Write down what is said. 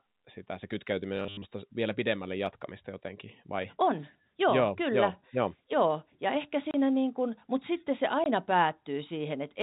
sitä, se kytkeytyminen on semmoista vielä pidemmälle jatkamista jotenkin, vai? On, joo, joo kyllä. Joo, joo. joo, ja ehkä siinä niin kuin, mutta sitten se aina päättyy siihen, että